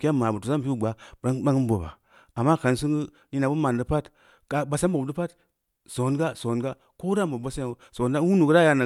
an ma’a bə tusʊ’a an pili gba’a ba’an ba’an kən bot bób ɓa’a amma ka’an sen gə ina’a ya’ab bən ma’an da pa’at son ga’a ko’o ndaa báb ba’a so yaʊ son ga’a an wu’undu an da’a ya’annangə.